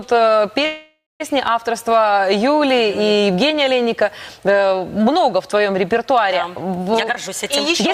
вот э, песни авторства Юли и Евгения Леника э, много в твоем репертуаре. Да. Я горжусь этим. И еще есть